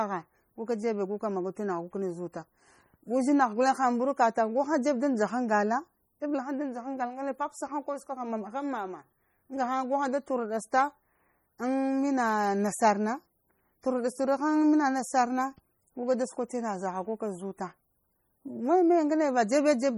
gha, guka dzebe gu kəni magu tina ha gu kəni zuta, gu uzinagh guleŋ aha mbruka taŋ gu hŋaŋ dzeb daŋ dzahaŋghala, labla haŋ da dzahaŋgal ŋgane papsa haŋ koɓo səkwagha pghaŋ mama a ga ghaŋ gu ghaŋ da tueaɗasta ŋ mima nasar na, turaɗes tura ghaŋ ŋ mina nasar na, guka da səkwa t'na zaha guka zuta maya-maya tures tura ka duniya ŋgane, va dzebe-dzeb